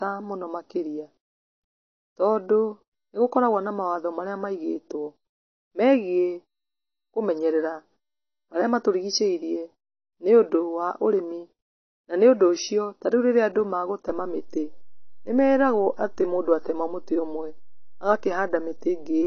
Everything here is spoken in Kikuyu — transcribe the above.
mũno makĩria, tondũ nĩgũkoragwo na mawatho marĩa makoragwo maigĩtwo megiĩ kũmenyerera marĩa matũrigicĩirie nĩũndũ wa ũrĩmi. Na nĩũndũ ũcio, ta rĩu rĩrĩa andũ megũtema mĩtĩ, nĩmeragwo atĩ mũndũ atema mũtĩ ũmwe agakĩhanda mĩtĩ ĩngĩ